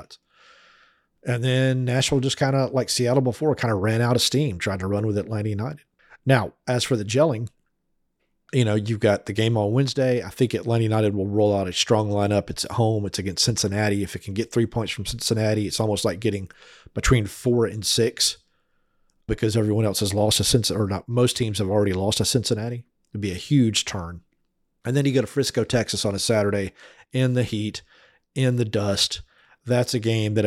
shots. And then Nashville just kind of like Seattle before kind of ran out of steam, trying to run with Atlanta United. Now, as for the gelling, you know, you've got the game on Wednesday. I think Atlanta United will roll out a strong lineup. It's at home. It's against Cincinnati. If it can get three points from Cincinnati, it's almost like getting between four and six because everyone else has lost a Cincinnati, or not, most teams have already lost a Cincinnati. It'd be a huge turn. And then you go to Frisco, Texas on a Saturday in the heat, in the dust. That's a game that